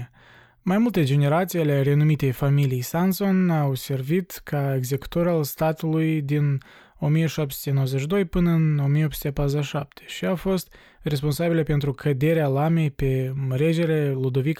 Mai multe generații ale renumitei familii Sanson au servit ca executor al statului din 1792 până în 1847 și a fost responsabilă pentru căderea lamei pe regele Ludovic